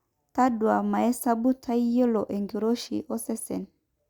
taduaa maesabu tayiolo enkiroshi osesen